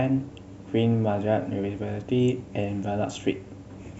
Branch Queen Margaret University and Bernam Street